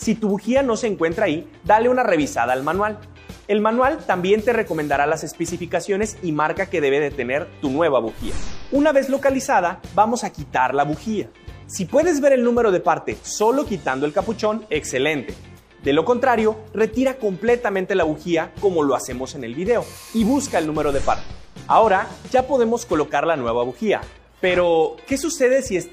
Si tu bujía no se encuentra ahí, dale una revisada al manual. El manual también te recomendará las especificaciones y marca que debe de tener tu nueva bujía. Una vez localizada, vamos a quitar la bujía. Si puedes ver el número de parte solo quitando el capuchón, excelente. De lo contrario, retira completamente la bujía como lo hacemos en el video y busca el número de parte. Ahora ya podemos colocar la nueva bujía, pero, ¿qué sucede si estás